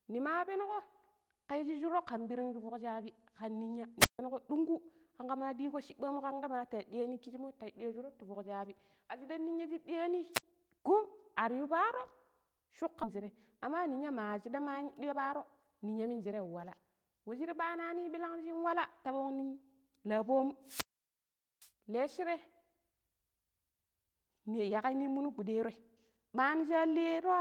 nima penigo ka yishi shuro kan ɓirran ti fuk shabi kan ninya pengo dungu kangama shingo shiɓamu kama ge ma ta ɗiani kishimo ta yiɗio shuro ti fuk shabbi ashidam ninya shir ɗiani gum ar yu parom shokan minjire amman ninya ma shidam an yiɗio paro ninya mijire walla wa shir ɓanani ɓillan shin walla to ɓong lapom lashire na yagai nin muno giɗaroi aniji an lairoa